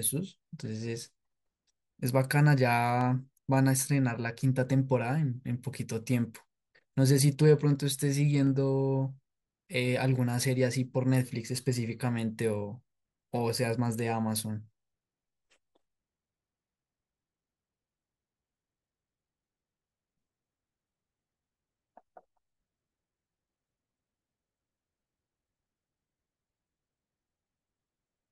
Jesús. Entonces, es bacana, ya van a estrenar la quinta temporada en, en poquito tiempo. No sé si tú de pronto estés siguiendo eh, alguna serie así por Netflix específicamente o, o seas más de Amazon.